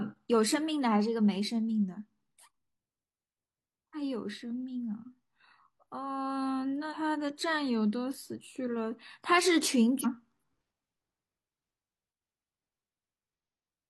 有生命的还是一个没生命的？它有生命啊。嗯，那他的战友都死去了，他是群吗？